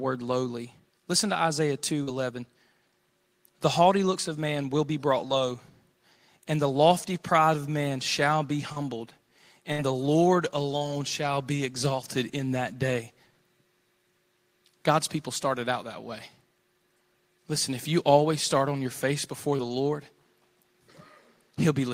word lowly. Listen to Isaiah 2:11. The haughty looks of man will be brought low, and the lofty pride of man shall be humbled, and the Lord alone shall be exalted in that day. God's people started out that way. Listen, if you always start on your face before the Lord, he'll be